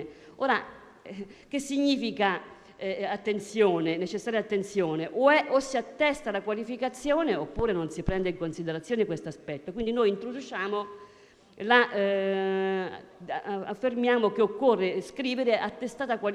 Ora, eh, che significa eh, attenzione, necessaria attenzione, o, è, o, si attesta la qualificazione oppure non si prende in considerazione questo aspetto. Quindi noi introduciamo la, eh, affermiamo che occorre scrivere attestata